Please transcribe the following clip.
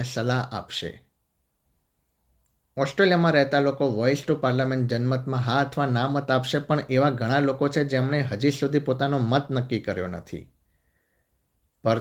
સલાહ આપશે ઓસ્ટ્રેલિયામાં રહેતા લોકો વોઇસ ટુ પાર્લામેન્ટ જનમતમાં હા અથવા ના મત આપશે પણ એવા ઘણા લોકો છે જેમણે હજી સુધી પોતાનો મત નક્કી કર્યો નથી